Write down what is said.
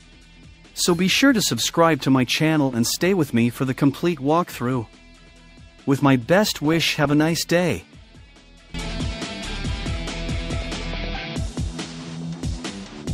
So be sure to subscribe to my channel and stay with me for the complete walkthrough. With my best wish have a nice day.